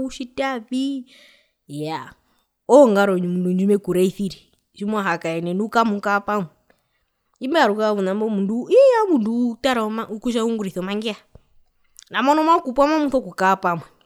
utjitavii iyaa oongaro omundu ndjimekuraisire mena rokutja kamukara pamwe tjiwaruka ponambo omundu ii omundu utara kutja ungurisa omangeha nambano mayekukara pamwe